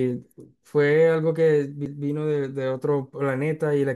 fue algo que vino de, de otro planeta y la